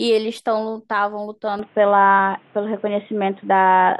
E eles estão estavam lutando pela, pelo reconhecimento da